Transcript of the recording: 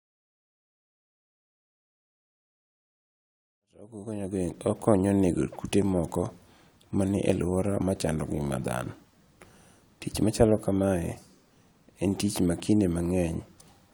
e tijni, en ni okonyo gengo' tuo kaeto okonyo nego kute moko manie e aluora machando ngi'ma thano. Tich machalo kamae en tich makinde mange'ny